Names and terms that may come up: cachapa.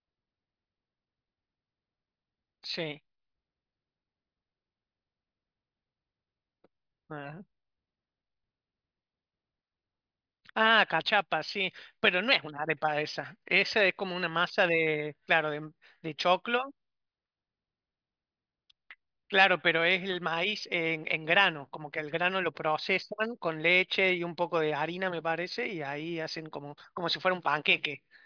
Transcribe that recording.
Sí. ajá. Ah, cachapa, sí. Pero no es una arepa esa. Esa es como una masa de, claro, de, de choclo. Claro, pero es el maíz en, en grano, como que el grano lo procesan con leche y un poco de harina, me parece, y ahí hacen como, como si fuera un panqueque.